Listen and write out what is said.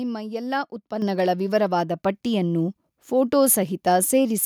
ನಿಮ್ಮ ಎಲ್ಲಾ ಉತ್ಪನ್ನಗಳ ವಿವರವಾದ ಪಟ್ಟಿಯನ್ನು ಫೋಟೊಸಹಿತ ಸೇರಿಸಿ.